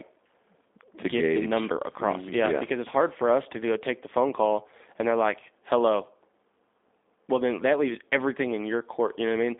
to get gauge. the number across. mm Yeah, yeah, because it's hard for us to go take the phone call and they're like, "Hello." Well, then that leaves everything in your court. You know what I mean?